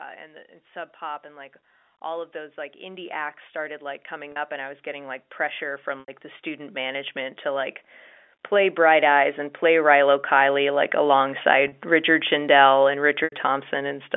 uh, and, the, and Sub Pop and like all of those like indie acts started like coming up and I was getting like pressure from like the student management to like play Bright Eyes and play Rilo Kiley like alongside Richard Shindell and Richard Thompson and